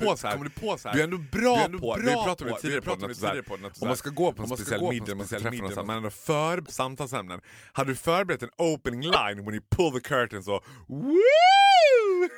Kommer du på så här, du är ändå bra på, vi pratade om det tidigare på den, att du så här, om man ska gå på en speciell middag, man ska träffa någon, så här, man har förberett samtalsämnen. Hade du förberett en opening line when you pull the curtain så, woo!